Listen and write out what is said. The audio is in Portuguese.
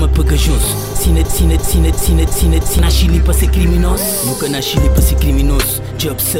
Cena nasci ali para ser criminoso Nunca nasci ali para ser criminoso Job sub,